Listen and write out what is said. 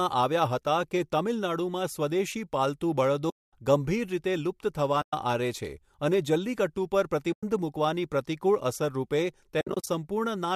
આવ્યા હતા કે તમિલનાડુમાં સ્વદેશી પાલતુ બળદો ગંભીર રીતે લુપ્ત થવાના આરે છે અને જલ્લિકટ્ટુ પર પ્રતિબંધ મૂકવાની પ્રતિકૂળ અસર રૂપે તેનો સંપૂર્ણ